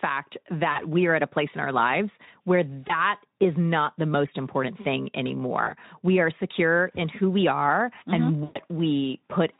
fact that we are at a place in our lives where that is not the most important thing anymore. We are secure in who we are mm-hmm. and what we put